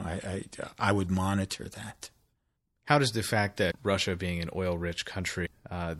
I, I, I would monitor that. How does the fact that Russia, being an oil-rich country, uh,